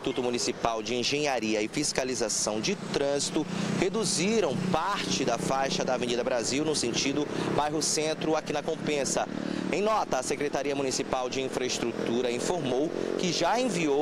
Instituto Municipal de Engenharia e Fiscalização de Trânsito reduziram parte da faixa da Avenida Brasil no sentido bairro Centro aqui na Compensa. Em nota, a Secretaria Municipal de Infraestrutura informou que já enviou